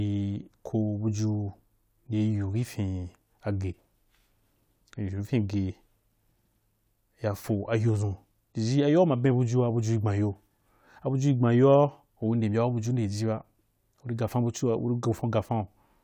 baani buju ndeiyu khfin ageh ndeiyuirenge yako ayozun, jiji ayoa umaben bujua bujui gban yo, ab jiu gbanyoa uri nde mbyau buju ndeijiba uri gakan bujua uri kan gufan’u